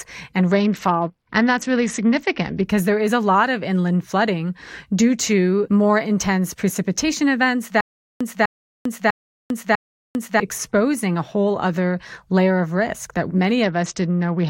and rainfall and that's really significant because there is a lot of inland flooding due to more intense precipitation events that exposing a whole other layer of risk that many of us didn't know we